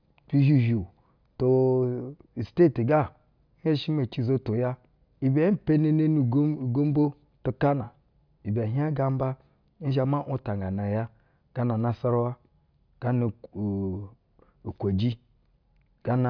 uhiuhiu tu usteti ga, nhenshi maa ici uzoto ya, ibɛ ee mpeneneni ugom, ugombo tɛ kana, ibɛ hieƞ gamba mhɛ ma untangana ya ga unasarawa, gana uk, ukoji, gana